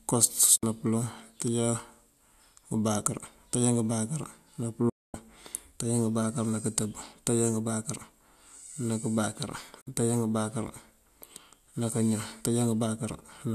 kёwas ná pёloŋ, ngёntáaajá ngёbáakёr, ngёntáajá ngёbáakёr ná pёloolan, ngёntáajá ngёbáakёr ná kёtёb, ngёntáajá ngёbáakёr ná kёbáakёr, ngёntáajá ngёbáakёr ná kañan, ngёntáajá ngёbáakёr